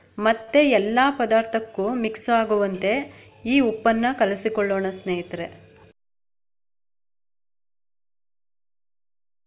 ಮತ್ತೆ ಎಲ್ಲ ಪದಾರ್ಥಕ್ಕೂ ಮಿಕ್ಸ್ ಆಗುವಂತೆ ಈ ಉಪ್ಪನ್ನು ಕಲಸಿಕೊಳ್ಳೋಣ ಸ್ನೇಹಿತರೆ